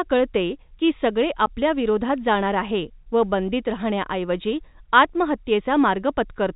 कळते की सगळे आपल्या विरोधात जाणार आहे व बंदीत रहाण्याऐवजी आत्महत्येचा मार्ग पत्करतो.